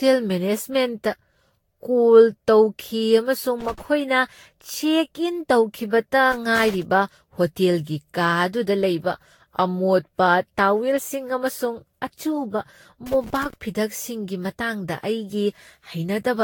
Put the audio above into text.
ꯃꯦꯅꯦꯖꯃꯦꯟꯠꯇ call ꯇꯧꯈꯤ ꯑꯃꯁꯨꯡ ꯑꯩꯈꯣꯏꯅ ꯆꯦꯛ ꯏꯟ ꯇꯧꯈꯤꯕꯇ ꯉꯥꯏꯔꯤꯕ ꯍꯣꯇꯦꯜꯒꯤ ꯀꯥ ꯑꯗꯨꯗ ꯂꯩꯕ ꯑꯃꯣꯠꯄ ꯇꯋꯦꯜꯁꯤꯡ ꯑꯃꯁꯨꯡ ꯑꯆꯨꯕ ꯃꯣꯝꯄꯥꯛꯐꯤꯗꯛꯁꯤꯡꯒꯤ ꯃꯇꯥꯡꯗ ꯑꯩꯒꯤ ꯍꯩꯅꯗꯕ